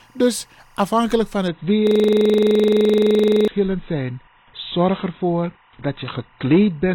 dus afhankelijk van het weer verschillend zijn zorg ervoor dat je gekleed bent